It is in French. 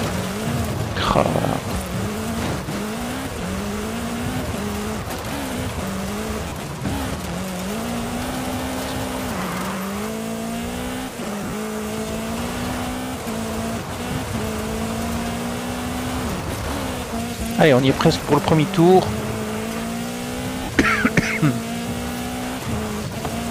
Euh, Allez, on y est presque pour le premier tour.